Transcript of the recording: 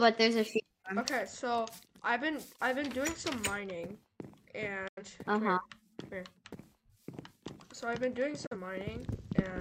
but there's a sheep farm. Okay, so I've been I've been doing some mining, and. Uh huh. Here, uh-huh. here. So I've been doing some mining, and